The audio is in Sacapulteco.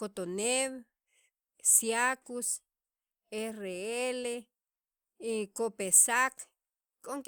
cotoneem, ciacus, rl, copesac k'o